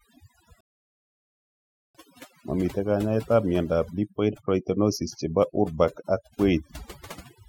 Mamitei kanyaet ap miondap lipoid proteinosis chebo urbach ak wiethe